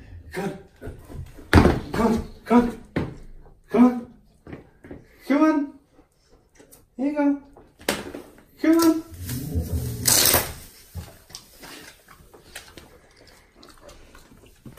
Come. Come. on! Come on. Come on. Here you go. Come on.